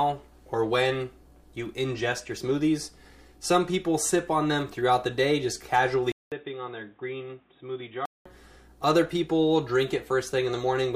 or when you ingest your smoothies. Some people sip on them throughout the day, just casually sipping on their green smoothie jar. Other people drink it first thing in the morning